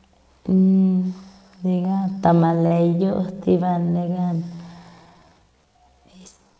nekan tamaleyohtl, iwan nekan